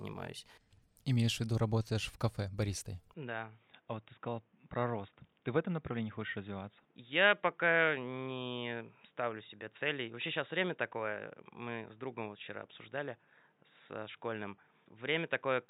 занимаюсь. Имеешь в виду, работаешь в кафе баристой? Да. А вот ты сказал про рост. Ты в этом направлении хочешь развиваться? Я пока не ставлю себе целей. Вообще сейчас время такое. Мы с другом вот вчера обсуждали с э, школьным время такое,